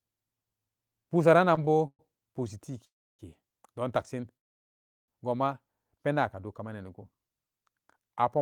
pusara nanbo pushi tiike don takshin gonma penden ate do kamanani gon a